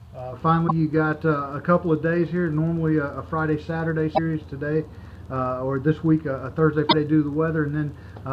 Uh, finally, you got uh, a couple of days here. Normally a, a Friday, Saturday series today, uh, or this week a, a, Thursday, Friday due to the weather, and then uh,